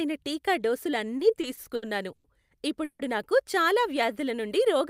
టీకా డోసులు అన్నీ తీసుకున్నాను. ఇప్పుడు నాకు చాలా వ్యాధుల నుండి